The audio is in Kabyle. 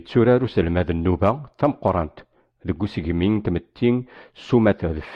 Yetturar uselmad nnuba tameqqṛant deg usegmi n tmetti s umata deffir